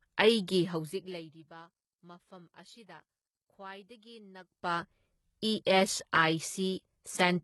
ꯑꯩꯒꯤ ꯍꯧꯖꯤꯛ ꯂꯩꯔꯤꯕ ꯃꯐꯝ ꯑꯁꯤꯗ ꯈ꯭ꯋꯥꯏꯗꯒꯤ ꯅꯛꯄ ꯏ ꯑꯦꯁ ꯑꯥꯏ ꯁꯤ